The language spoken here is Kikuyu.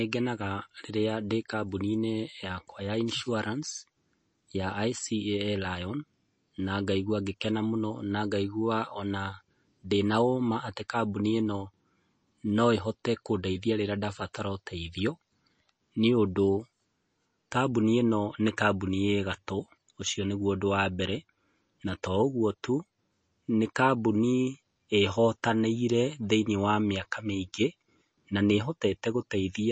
Nĩngenaga rĩrĩa ndĩ kambũni-inĩ yakwa ya insurance, ya ICEA LION, na ngaigua ngĩkena mũno, na ngaigua ona ndĩ na ũma atĩ kambũni ĩno no ĩhote kũndeithia rĩrĩa ndabatara ũteithio, nĩũndũ, kambũni ĩno nĩ kambũni ĩ gatũ, ũcio nĩguo ũndũ wa mbere, na to ũguo tu, nĩ kambũni ĩhotanĩire thĩiniĩ wa mĩaka mĩingĩ, na nĩ ĩhotete gũteithia